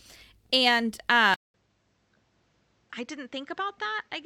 And um, I didn't think about that, I